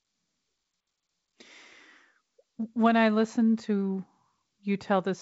when I listen to you tell this